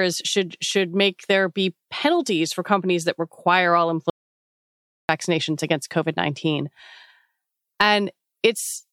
should should make there be penalties for companies that require all employees vaccinations against COVID 19. And it's